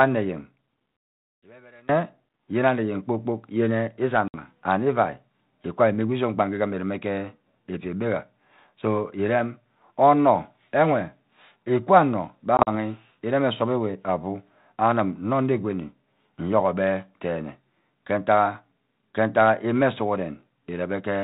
anor-eyen. ebere ebere nne yenne anor eyen kpor-kpork yene isanma and evai igwoma ívene îzome ke effia gbiga so irem onor enwe iquo anor bah amaghi ireme nsup amme afu anim nne onor gwani iyourgobe donne ke-ntagha. ke-ntagha ime sughuren írebe